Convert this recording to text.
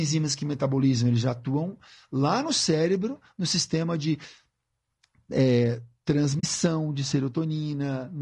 enzimas que metabolizam, eles já atuam lá no cérebro, no sistema de é, transmissão de serotonina, no